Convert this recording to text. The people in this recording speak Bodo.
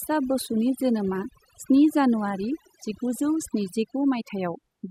बसुनि जोनोमा स्नि जानुवारी जिगुजौ स्निजिगु मायथाइयाव